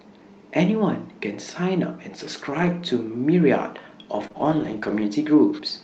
anyone can sign up and subscribe to myriad of online community groups